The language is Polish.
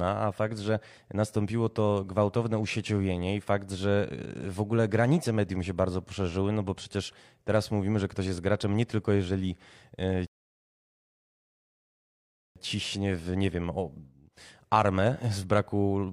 a fakt, że nastąpiło to gwałtowne usieciowienie i fakt, że y, w ogóle granice medium się bardzo poszerzyły, no bo przecież teraz mówimy, że ktoś jest graczem nie tylko jeżeli ciśnie w, nie wiem, o armę z braku